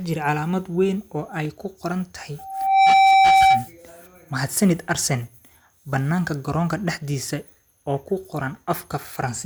jirtay calaamad weyn oo ay ku qoran tahay "Merci Arsene" (Mahadsanid Arsene) bannaanka garoonka dhexdiisa oo ku qoran afka Faransiiska.